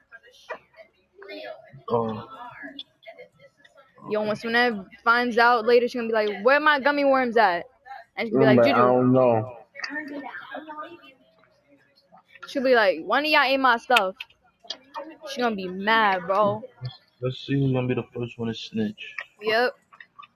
Oh yo, when Sunette finds out later, she's gonna be like, where my gummy worms at? And she'll be like, Juju. I don't know. She'll be like, one of y'all ate my stuff. She's gonna be mad, bro. Let's see who's gonna be the first one to snitch. Yep.